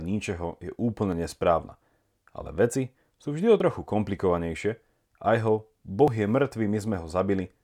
ničeho je úplne nesprávna, ale veci sú vždy o trochu komplikovanejšie a jeho Boh je mŕtvy, my sme ho zabili